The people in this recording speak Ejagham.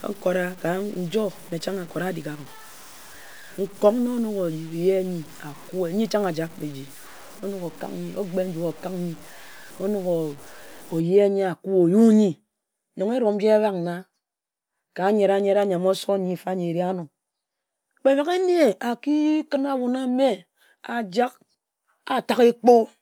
nkora ka njor adik ahbang nkok na onok oyeh nyi akue, nyi chang a jak kpe eji. Onok okak, ogbe nju okak nyi, onok oyeh nyi akue, oyuwe nyi. Nong erom nji ehbak na, ka nyera nyera nyam oso nyi fa nyi eri anor. Kpe bak ene aki kǝn ahbon ameh ajak atagha ekpo.